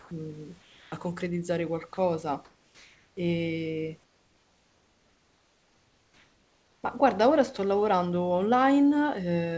mh, a concretizzare qualcosa. E ma guarda, ora sto lavorando online